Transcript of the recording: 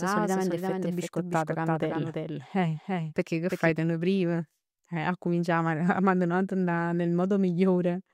cas, solitament 'e fette biscottat cu 'a Nutell. Eh pecchè che fai te ne priv? Eh accuminc 'a matinat, 'a matinat nel modo migliore.